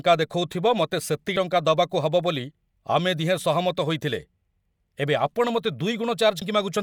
ଟଙ୍କା ଦେଖଉଥିବ, ମତେ ସେତିକି ଟଙ୍କା ଦବାକୁ ହବ ବୋଲି ଆମେ ଦିହେଁ ସହମତ ହେଇଥିଲେ । ଏବେ ଆପଣ ମତେ ଦୁଇଗୁଣ ଚାର୍ଜ କାହିଁକି ମାଗୁଚନ୍ତି?